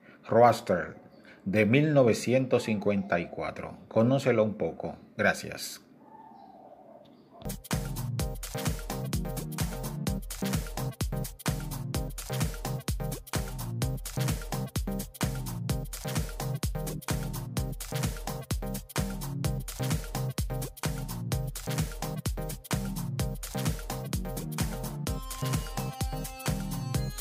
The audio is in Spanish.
Roster de 1954. Conócelo un poco. Gracias.